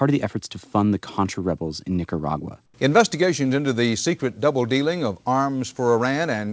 of the efforts to fund the Contra rebels in Nicaragua. Investigations into the secret double dealing of arms for Iran and